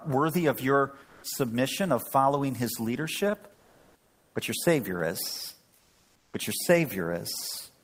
worthy of your submission of following his leadership, but your Savior is. But your Savior is.